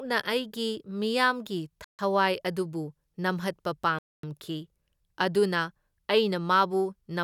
ꯑꯩꯒꯤ ꯃꯤꯌꯥꯝꯒꯤ ꯊꯋꯥꯏ ꯑꯗꯨꯕꯨ ꯅꯝꯍꯠꯄ ꯄꯥꯝꯈꯤ, ꯑꯗꯨꯅ ꯑꯩꯅ ꯃꯥꯕꯨ